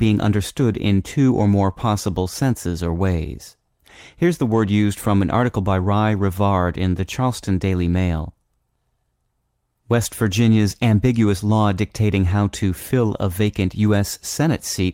being understood in two or more possible senses or ways. Here's the word used from an article by Ry Rivard in the Charleston Daily Mail. West Virginia's ambiguous law dictating how to fill a vacant U.S. Senate seat